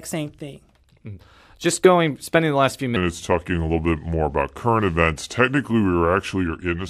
same thing. Mm just going spending the last few minutes talking a little bit more about current events technically we were actually in a